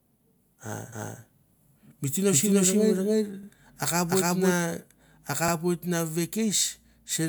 a mi tino sim rengeir, mi tino sim rengeir a kapoit a kapoit na vekes sen